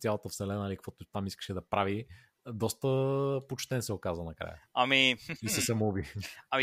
цялата вселена или нали, каквото там искаше да прави доста почтен се оказа накрая. Ами... И се самоуби. Ами,